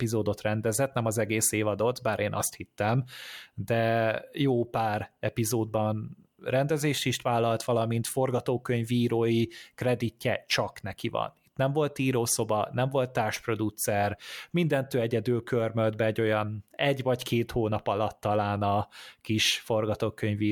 epizódot rendezett, nem az egész évadot, bár én azt hittem, de jó pár epizódban rendezést is vállalt, valamint forgatókönyvírói kreditje csak neki van itt nem volt írószoba, nem volt társproducer, mindent ő egyedül körmölt be egy olyan egy vagy két hónap alatt talán a kis forgatókönyvíró